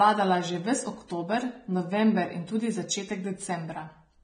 vladala že ves oktober, november in tudi začetek decembra.